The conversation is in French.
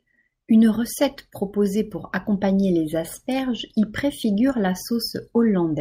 Une recette proposée pour accompagner les asperges y préfigure la sauce hollandaise.